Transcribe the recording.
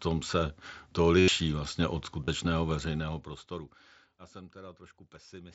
tom se to liší vlastně od skutečného veřejného prostoru. Já jsem teda trošku